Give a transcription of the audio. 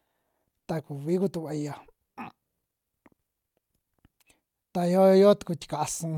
ta kuvi kutuvaia. Ta yoo yo tuku tikasun,